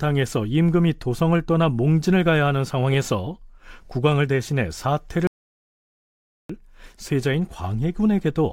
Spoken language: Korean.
당해서 임금이 도성을 떠나 몽진을 가야 하는 상황에서 국왕을 대신해 사태를 세자인 광해군에게도